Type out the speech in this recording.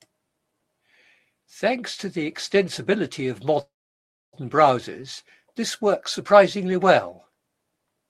Thanks to the extensibility of modern browsers, this works surprisingly well.